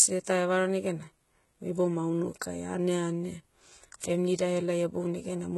ta evara negena, mui bama unukai aneane. Femli da ahelai heboum negena